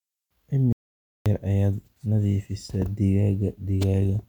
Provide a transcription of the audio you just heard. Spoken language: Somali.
immisa jeer ayaad nadiifisaa digaagga digaagga